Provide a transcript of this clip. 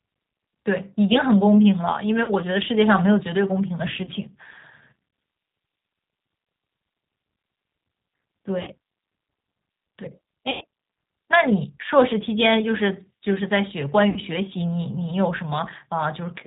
对，已经很公平了，因为我觉得世界上没有绝对公平的事情，对对，哎，那你硕士期间就是就是在学关学习你，你有什么呃就是